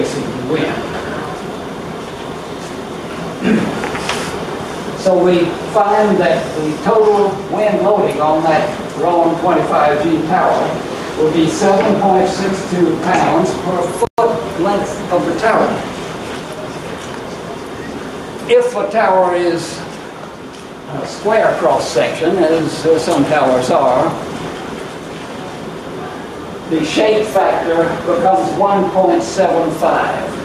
facing the wind. So we find that the total wind loading on that Rohn 25G tower will be 7.62 pounds per foot length of the tower. If a tower is a uh, square cross section, as uh, some towers are, the shape factor becomes 1.75.